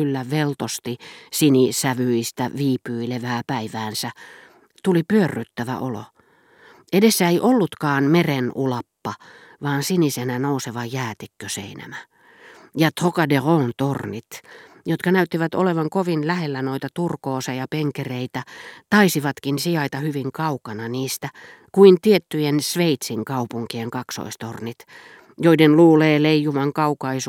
yllä veltosti sinisävyistä viipyilevää päiväänsä, tuli pyörryttävä olo. Edessä ei ollutkaan meren ulappa, vaan sinisenä nouseva jäätikköseinämä. Ja Trocaderon tornit, jotka näyttivät olevan kovin lähellä noita turkooseja penkereitä, taisivatkin sijaita hyvin kaukana niistä kuin tiettyjen Sveitsin kaupunkien kaksoistornit, joiden luulee leijuvan kaukaisuudessa